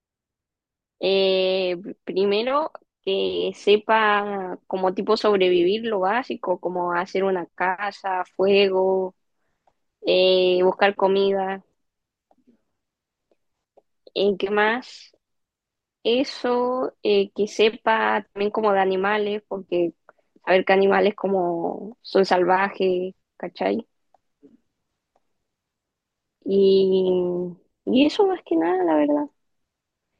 Eh, primero, que sepa como tipo sobrevivir lo básico, como hacer una casa, fuego, eh, buscar comida. ¿En qué más? Eso, eh, que sepa también como de animales, porque a ver qué animales como son salvajes, ¿cachai? Y, y eso más que nada, la verdad.